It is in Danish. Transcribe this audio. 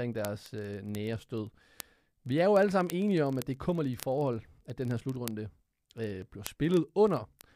deres øh, nære stød. Vi er jo alle sammen enige om, at det er kummerlige forhold, at den her slutrunde øh, blev spillet under,